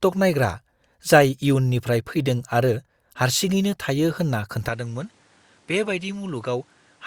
नायग्रा जाय इयुननिफ्राय फैदों आरो हारसिङैनो थायो होन्ना खोनथादोंमोन, बे बायदि मुलुगाव